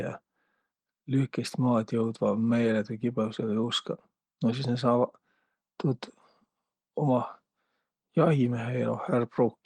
kiä lühkeist maad joudvaq meeledü kibõhusõga juuskõq. No sis nä saavaq tuud umah jahimeheeloh ärq pruukiq,